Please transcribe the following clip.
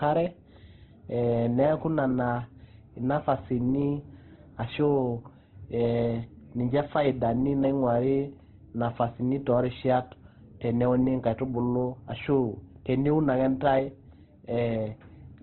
enkare niaku nena nafasini ashu ninche faidani naing`uari nafasini too rishat teneuni nkaitubulu ashu teniun akenta e